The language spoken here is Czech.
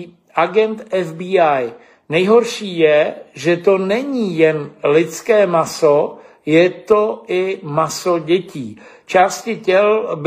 agent FBI nejhorší je, že to není jen lidské maso, je to i maso dětí. Části těl